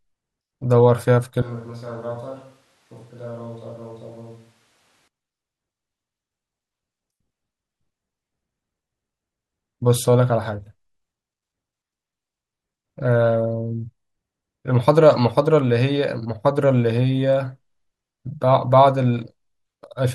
دور فيها في كلمة مثلا راوتر شوف كده راوتر راوتر راوتر بص أقولك على حاجة آه المحاضرة المحاضرة اللي هي المحاضرة اللي هي بع- بعد ال